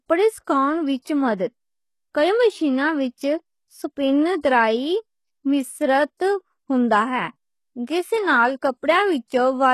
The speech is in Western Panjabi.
کپڑے سکھاؤن وچ مدد، کئی مشیناں وچ سپن ڈرائی مشترک ہوندا اے، جس نال کپڑے وچوں واد